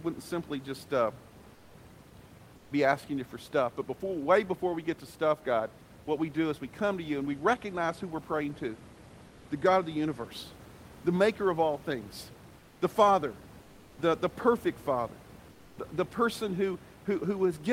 wouldn't simply just uh, be asking you for stuff. But before, way before we get to stuff, God, what we do is we come to you and we recognize who we're praying to the God of the universe, the maker of all things, the Father, the, the perfect Father, the, the person who, who, who has given